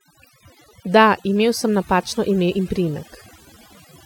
Da, imel sem napačno ime in priimek.